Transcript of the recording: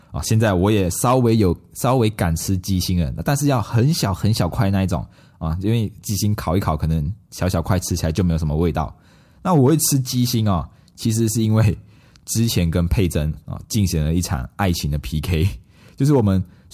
啊，现在我也稍微有稍微敢吃鸡心了，但是要很小很小块那一种啊，因为鸡心烤一烤，可能小小块吃起来就没有什么味道。那我会吃鸡心啊，其实是因为之前跟佩珍啊进行了一场爱情的 PK，就是我们